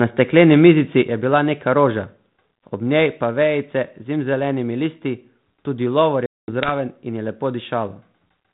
Na stekleni mizici je bila neka roža, ob njej pa vejice z zimzelenimi listi, tudi lovor zraven in je lepo dišalo.